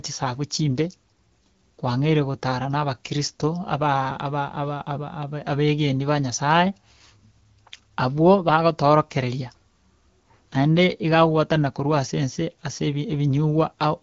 chisagu chimbe, kwang'eire gotara na abakristo abaa aba aba aba aba abaegeni ba nyasaye, abwo bagotoorokereria. Naende iga agogwatana korwa ase ense ase ebi ebinywa ao